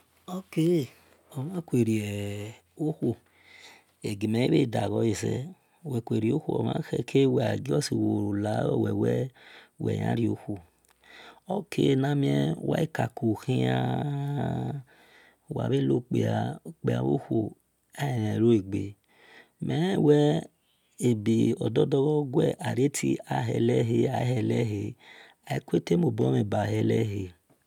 Oke omhan kue rio huo egime bhe do ghole se wek kue rio khuo omhan kheke wel gha jusi lai wel wel wel yan rio khuo oke namie wa ghi ka ko khian ako leluo gbe mel wel ebe no dor ghor gue arietie arie ahelehe ahelehe ahe kuele mobo mhen ba hel lehal